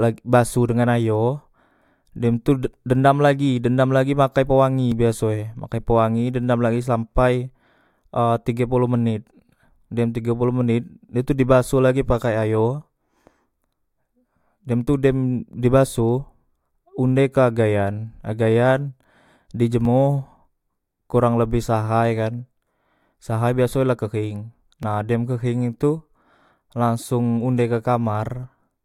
lag baso dengan ayo dem tu dendam lagi dendam lagi make pewangi biaso e make pewangi dendam lagi sampai e tige polo menit dem tige polo menit dem tu dibaso lagi pake ayo dem tu dem dibaso unde ke agayan ke agayan dijemo kurang lebe se ahaykan seahay biaso la keheng nah dem keheng itu langsong unde ke kamar